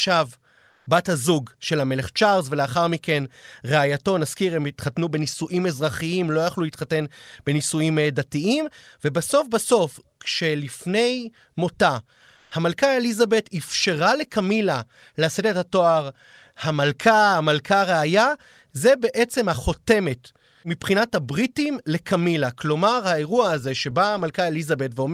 עכשיו בת הזוג של המלך צ'ארלס, ולאחר מכן רעייתו, נזכיר, הם התחתנו בנישואים אזרחיים, לא יכלו להתחתן בנישואים אה, דתיים, ובסוף בסוף, כשלפני מותה, המלכה אליזבת אפשרה לקמילה לשאת את התואר המלכה, המלכה ראיה, זה בעצם החותמת מבחינת הבריטים לקמילה. כלומר, האירוע הזה שבאה המלכה אליזבת